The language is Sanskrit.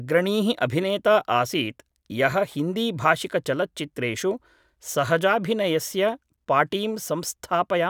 अग्रणी: अभिनेता आसीत् यः हिन्दीभाषिकचलच्चित्रेषु सहजाभिनयस्य पाटीं संस्थापयाञ्चकार